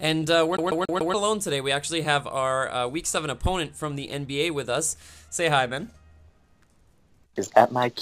And uh, we're alone today. We actually have our uh, week seven opponent from the NBA with us. Say hi, man. Is that my